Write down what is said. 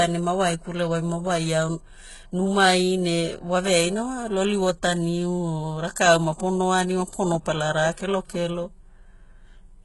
ne wawaikule mawai ao, numai ne wave aina wa, loliwota miu oo nakau pono ani mapono pala ra kelokelo.